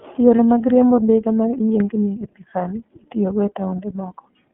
Yore mag riembo ndiga ma yiengni e pi sani itiyogo e taonde moko.